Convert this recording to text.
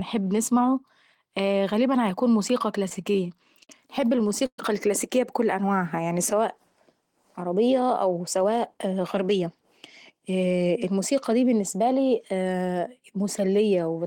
باحب نسمعه غالبا بيكون موسيقى كلاسيكية، انحب الموسيقى الكلاسيكية ابكل أنواعها يعني سواء موسيقى غربية أو موسيقى عربية. الموسيقى دي بالنسبة لي مسلية